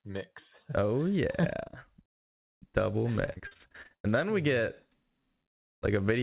mix. Oh yeah, double mix, and then we get like a video